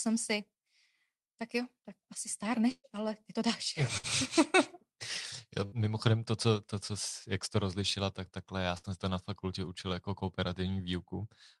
jsem si, tak jo, tak asi stárneš, ale ty to dáš. Jo. jo, mimochodem to, co, to co, jak jsi to rozlišila, tak takhle já jsem to na fakultě učil jako kooperativní výuku